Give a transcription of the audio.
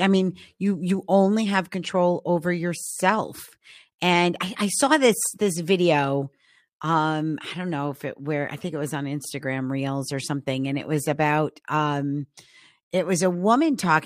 mean, you you only have control over yourself. And I, I saw this this video um i don't know if it where i think it was on instagram reels or something and it was about um it was a woman talking